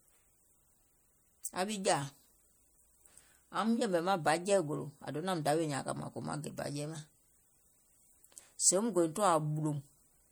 aŋ wi jȧȧ, aum yɛ̀mɛ̀ maŋ ba jɛi gòlò ȧŋ donȧim dawè nyȧȧŋ kòò maŋ gè ba jɛi mɛɛ̀ŋ, sèè muŋ gòiŋ tɔɔ̀ ȧŋ ɓùlòùm